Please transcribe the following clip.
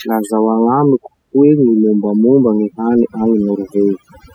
Lazao agnamiko hoe gny mombamomba gny hany agny Norvezy?